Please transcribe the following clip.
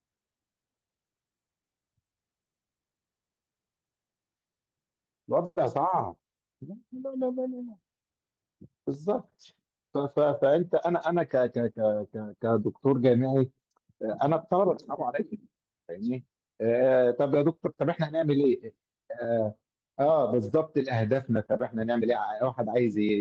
الوضع صعب لا لا لا لا لا. بالظبط ف- ف- فانت انا انا ك ك ك ك- كدكتور جامعي آه، انا الطلبه بيصعبوا عليا فاهمني آه طب يا دكتور طب احنا هنعمل ايه اه, آه بالظبط اهدافنا طب احنا هنعمل ايه ع- واحد عايز ي-